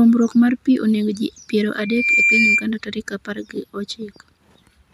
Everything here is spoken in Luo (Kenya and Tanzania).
ruombruok mar pee onego ji piero adek e piny Uganda Tarik apar gi ochiko